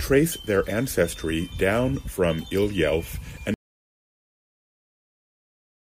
trace their ancestry down from Ile-Ife and